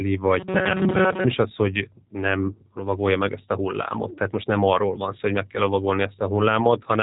vagy nem, nem is az, hogy nem lovagolja meg ezt a hullámot. Tehát most nem arról van szó, hogy meg kell lovagolni ezt a hullámot, hanem